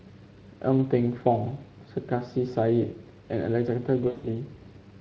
Ng Teng Fong Sarkasi Said and Alexander Guthrie